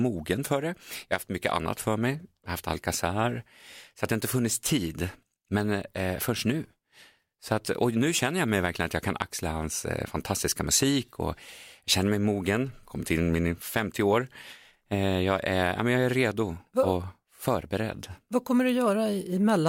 mogen för det. Jag har haft mycket annat för mig, jag har haft Alcazar, så att det inte funnits tid. Men eh, först nu. Så att, och nu känner jag mig verkligen att jag kan axla hans eh, fantastiska musik och jag känner mig mogen, kommit in i min 50 år. Eh, jag, är, jag är redo. Va, och, förberedd. Vad kommer du göra i, i